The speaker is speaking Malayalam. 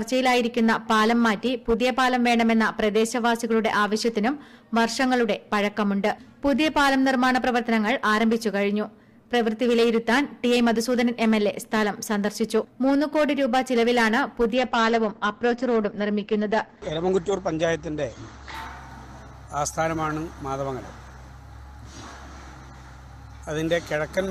തകർച്ചയിലായിരിക്കുന്ന പാലം മാറ്റി പുതിയ പാലം വേണമെന്ന പ്രദേശവാസികളുടെ ആവശ്യത്തിനും വർഷങ്ങളുടെ പഴക്കമുണ്ട് പുതിയ പാലം നിർമ്മാണ പ്രവർത്തനങ്ങൾ ആരംഭിച്ചു കഴിഞ്ഞു പ്രവൃത്തി വിലയിരുത്താൻ T I Madhusoodanan M L A സ്ഥലം സന്ദർശിച്ചു മൂന്ന് കോടി രൂപ ചിലവിലാണ് പുതിയ പാലവും അപ്രോച്ച് റോഡും നിർമ്മിക്കുന്നത് പഞ്ചായത്തിന്റെ ആസ്ഥാനമാണ് മാതമംഗലം അതിൻ്റെ കിഴക്കൻ